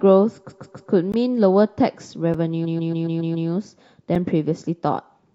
growth could mean lower tax revenues than previously thought